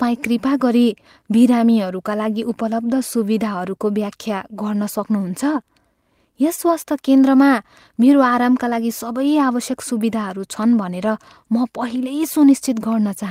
कृपा गरी बिरामीहरूका लागि उपलब्ध सुविधाहरूको व्याख्या गर्न सक्नुहुन्छ? यस स्वास्थ्य केन्द्रमा मेरो आरामका लागि सबै आवश्यक सुविधाहरू छन् भनेर म पहिल्यै सुनिश्चित गर्न